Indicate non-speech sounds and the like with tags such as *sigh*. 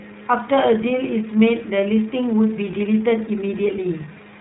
*noise* after a deal is made the listing would be deleted immediately